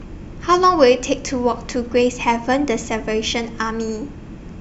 How Long Will IT Take to Walk to Gracehaven The Salvation Army